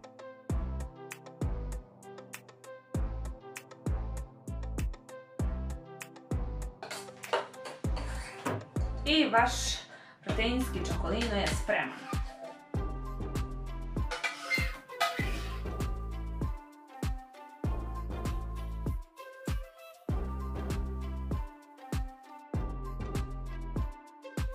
i vaš proteinski čokolino je spreman.